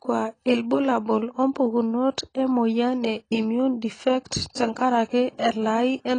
ilbulabul opukunoto emoyian e Immune defect tenkaraki elai